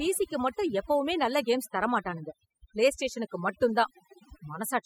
பிசிக்கு மட்டும் எப்போவுமே நல்ல கேம்ஸ் தர மாட்டானுங்க. பிலேஸ்டேஷனுக்கு மட்டும் தான். மனசாட்சி